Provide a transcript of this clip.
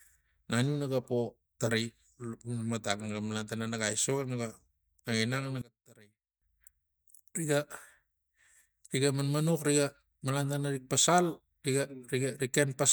naniu naga nang e naga tarai riga riga manmanux riga malan tara riga pasa riga riga rik ekn